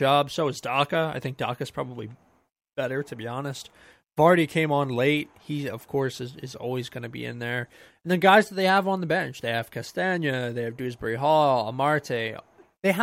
job. So is Daka. I think Daka's probably better, to be honest. Vardy came on late. He, of course, is, is always going to be in there. And the guys that they have on the bench, they have Castagna, they have Dewsbury Hall, Amartey. They